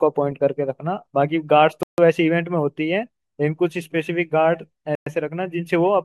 को अपॉइंट करके रखना बाकी गार्ड्स तो ऐसे इवेंट में होती है लेकिन कुछ स्पेसिफिक गार्ड ऐसे रखना जिनसे वो